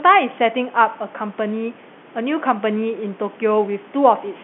is setting up a company a new company in Tokyo with two of its